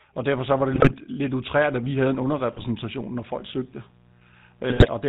og derfor så var det lidt, lidt utrært, at vi havde en underrepræsentation, når folk søgte, øh, og